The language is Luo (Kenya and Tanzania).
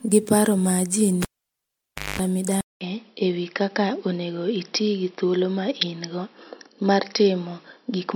gi paro ma ji midakie e wi kaka onego iti gi thuolo ma in-go mar timo gik